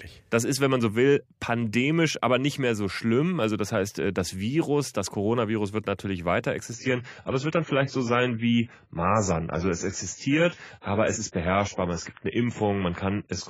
Das ist, wenn man so will, pandemisch, aber nicht mehr so schlimm. Also das heißt, äh, das Virus, das Coronavirus wird natürlich weiter existieren, aber es wird dann vielleicht so sein wie Masern. Also es existiert, aber es ist beherrschbar. Es gibt eine Impfung, man kann es